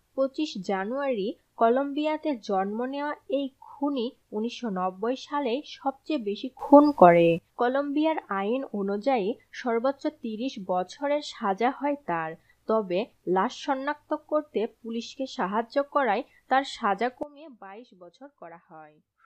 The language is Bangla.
পঁচিশ জানুয়ারি কলম্বিয়াতে জন্ম নেওয়া এই খুনি উনিশশো সালে সবচেয়ে বেশি খুন করে কলম্বিয়ার আইন অনুযায়ী সর্বোচ্চ তিরিশ বছরের সাজা হয় তার তবে লাশ শনাক্ত করতে পুলিশকে সাহায্য করায় তার সাজা কমিয়ে ২২ বছর করা হয়